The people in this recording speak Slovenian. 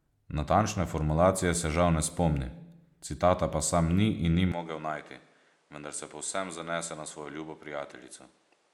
Natančne formulacije se žal ne spomni, citata pa sam ni in ni mogel najti, vendar se povsem zanese na svojo ljubo prijateljico.